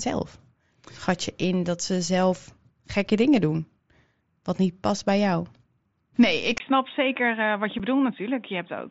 zelf? Schat je in dat ze zelf gekke dingen doen, wat niet past bij jou? Nee, ik snap zeker eh, wat je bedoelt natuurlijk. Je hebt ook